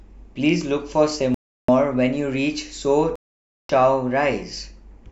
Please Look For Seymour when YOU REACH Soo Chow Rise